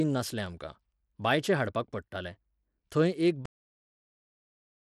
नासलें आमकां, बांयचें हाडपाक पडटालें, थंय एक